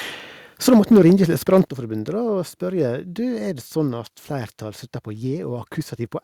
er det sånn at flertall slutter på j og akkusativ på